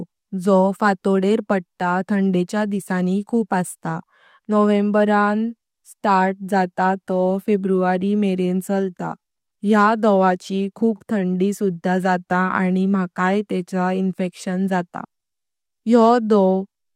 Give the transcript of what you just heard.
जो फाटोदर पडता थान्देच्या दिसानी खूप आस्ता। नोवेबरण स्टार्ट जाता तोह फेब्रुवारी मेरें चालता। या डोवाची खूप थंडी सुधा जाता अनि मकाई तेचा इंफेक्शन जाता, योह डोव